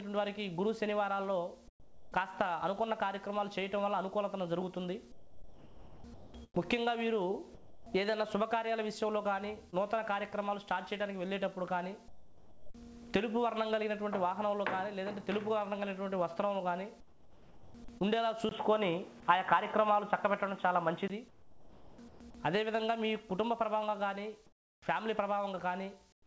కలిగినటువంటి వారికి గురు శనివారాల్లో కాస్త అనుకున్న కార్యక్రమాలు చేయటం వల్ల అనుకూలతను జరుగుతుంది ముఖ్యంగా వీరు ఏదైనా శుభకార్యాల విషయంలో కానీ నూతన కార్యక్రమాలు స్టార్ట్ చేయడానికి వెళ్ళేటప్పుడు కానీ తెలుపు వర్ణం కలిగినటువంటి వాహనంలో కానీ లేదంటే తెలుపు వర్ణం కలిగినటువంటి వస్త్రంలో కానీ ఉండేలా చూసుకొని ఆయా కార్యక్రమాలు చక్కబెట్టడం చాలా మంచిది అదేవిధంగా మీ కుటుంబ ప్రభావంగా కానీ ఫ్యామిలీ ప్రభావంగా కానీ